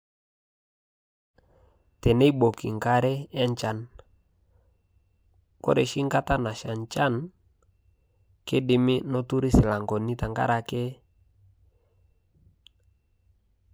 nadolitaa taata tenee naa teneibokii nkaree ee nchan kore shii nkataa nashaa nchan keidimii noturii silankonii tankarakee